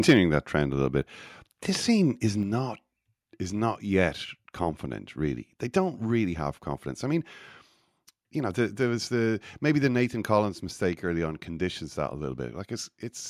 continuing that trend a little bit. This team is not is not yet confident. Really, they don't really have confidence. I mean, you know, there, there was the maybe the Nathan Collins mistake early on conditions that a little bit. Like it's it's